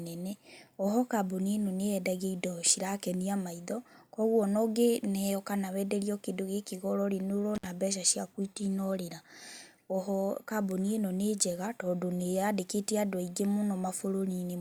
inene. O ho kambuni ĩno nĩyendagia indo cirakenia maitho, koguo ona ũngĩneo kana wenderio kĩndũ kĩu goro nĩũrona mbeca ciaku itinorĩra. O ho kambuni ĩno nĩ njega, tondũ nĩyandĩkĩte andũ aingĩ mũno mabũrũri-inĩ